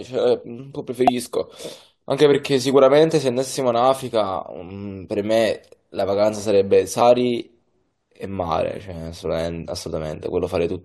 cioè, eh, un po' preferisco, anche perché sicuramente se andassimo in Africa, mm, per me la vacanza sarebbe safari e mare, cioè assolutamente, assolutamente, quello fare tutto